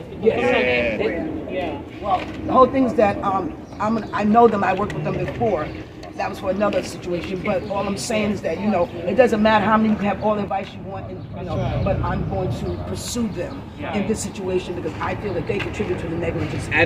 Yeah. Yeah. Well, the whole thing is that um, I'm, I know them, I worked with them before, that was for another situation. But all I'm saying is that you know it doesn't matter how many you have all the advice you want, and you know. But I'm going to pursue them in this situation because I feel that they contribute to the negligence.